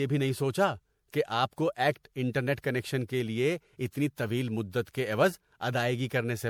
بھی نہیں سوچا کہ آپ کو "ایکٹ" انٹرنیٹ کنکشن کے لیے اتنی طویل مدت کے عوض ادائیگی کرنے سے